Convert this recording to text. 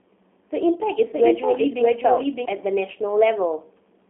the impact is gradually being felt at the national level